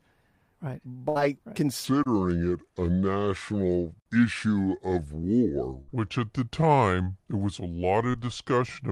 right. by right. considering it a national issue of war. Which at the time, there was a lot of discussion about